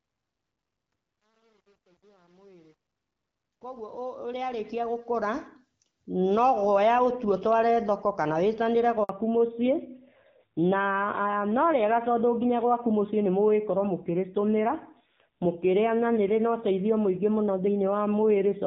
nĩ rĩrĩagwo nĩ tondũ nĩ rĩrĩ ũteithio wa mwĩrĩ. Kwoguo rĩarĩkia gũkũra, no gũoya ũtue ũtware thoko, kana wĩĩtanĩre gwaku mũciĩ. Na no rĩega tondũ nginya gwaku mũciĩ nĩ mũgũgĩkorwo mũgĩrĩtũmĩra, mũkĩrĩa na nĩ rĩ na ũteithio mũno thĩiniĩ wa mwĩrĩ